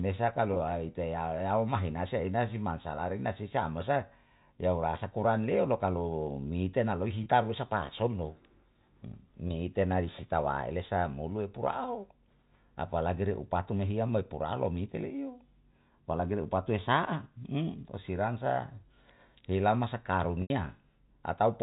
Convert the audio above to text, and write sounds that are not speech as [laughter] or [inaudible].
me saka do'a ai teya yauma hinase inasi mansalari na si sa'a mesae, yau la'asako ranliyo lo kalu mihite na lohitiru sapa sonno. [hesitation] me hite na isitaele sam molue pu'ao. Apalagi reupatu me hiya mo puae lomite le'e yo, apalagi me upatu e sa'a? [hesitation] tau si rasa, hi lau masakaru niya atau